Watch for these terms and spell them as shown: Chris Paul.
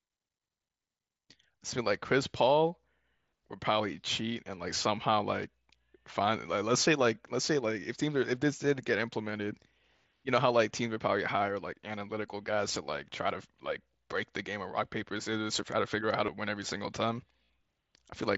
So like Chris Paul would probably cheat and like somehow like find like let's say like let's say like if teams are if this did get implemented you know how like teams would probably hire like analytical guys to like try to like break the game of rock paper scissors to try to figure out how to win every single time. I feel like